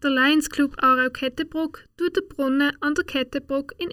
Der Lions Club Aarau Kettenbruck tut den Brunnen an der Kettenbruck in